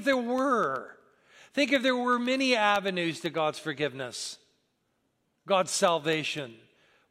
there were. Think if there were many avenues to God's forgiveness, God's salvation.